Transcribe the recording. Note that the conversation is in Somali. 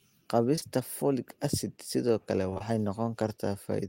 Kaabista Folic acid sidoo kale waxay noqon kartaa faa'iido.